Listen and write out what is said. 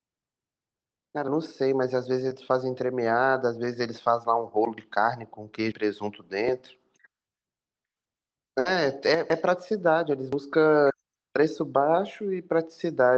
Cara, não sei, mas às vezes eles fazem entremeada, às vezes eles fazem lá um rolo de carne com queijo presunto dentro. É, é, é praticidade, eles buscam preço baixo e praticidade.